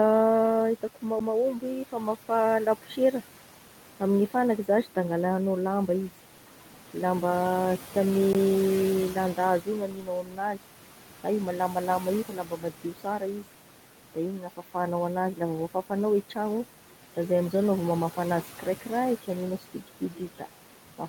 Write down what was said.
fomba itako mahomby famafa laposiera amigne fanaka zashy da angalanao lamba izy, lamba vita ame landihazo io gn'aninao aminazy na io malamalama io fa lamba madio sara izy, de igny gn'afafagnao anazy, de la fa voafafanao e tragno de zay amin'izay enao vao mamafa anazy kiraikiraky, aninao sikidikidy izy da mahafaky enazy.